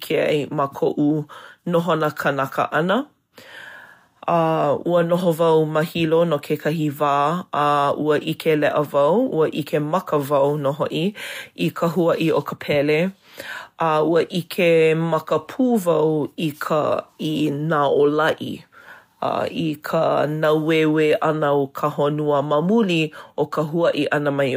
ʻike ai ma koʻu nohona kanaka ʻana. A ua noho wau ma Hilo no kekahi wā, a ua ʻike leʻa wau, ua ʻike maka wau nō hoʻi i ka huaʻi o ka pele, a ua ʻikemaka pū wau i ke ōlaʻi, ka nāueue ʻana o ka Honua ma muli o ka huaʻi ʻana mai